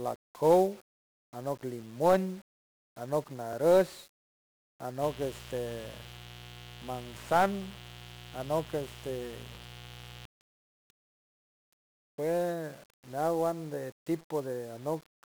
lacout anok limuen anok narosh anok este manzan anok este jue meawuan de tipo de anok